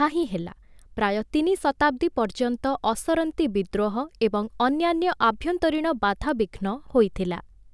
ହିଁ ହେଲା, ପ୍ରାୟ ତିନି ଶତାବ୍ଦୀ ପର୍ଯ୍ୟନ୍ତ ଅସରନ୍ତି ବିଦ୍ରୋହ ଏବଂ ଅନ୍ୟାନ୍ୟ ଆଭ୍ୟନ୍ତରୀଣ ବାଧାବିଘ୍ନ ହୋଇଥିଲା ।